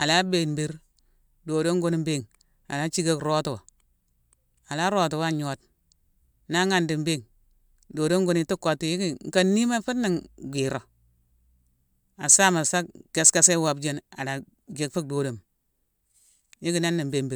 Ala binbir, dodone gunne mbéghine, ala thicka wo rootuwo. Ala rootuwo agnodena. Na ghandi mbéghine, dodone gunne iti kottu yicki aka ninghima la funa gwiro. Asame asa kes-kesé iwobjune, ala jick fu dodoma, yicki nin ne mbimbir.